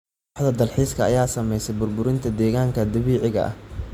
Waaxda dalxiiska ayaa saameysay burburinta deegaanka dabiiciga ah.